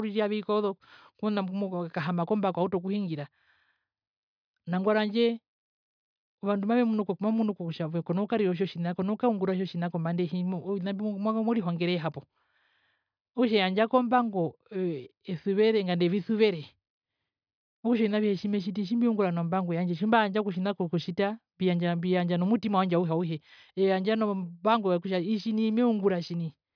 uriri aveii kozo kona akahaama kombako oautu okuhungira nangwari handje ovandu mavemunu kutja mamunu kutja ove kona kukarira itjo tjina kono kukaungura otjina kombanda itjo tjina kombanda ehi ovina mbi mo morihongere hapo okutja eyandja kombango esuvere nganda evisuvere okutja ovina avihe tjimetjiti otjimbiungura nombango yandje tjimbaandja kotjina okutjita mbiyandja nomutima wandje auhe auhe eyandja nombango yokutja itji nai meungura tji nai.